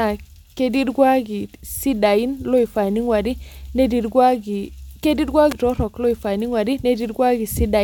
naa ketii irkuaki torok oifaa minguarii netii irkuaki